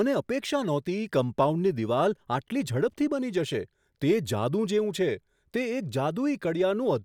મને અપેક્ષા નહોતી કમ્પાઉન્ડની દિવાલ આટલી ઝડપથી બની જશે તે જાદુ જેવું છે! તે એક જાદુઈ કડિયાનું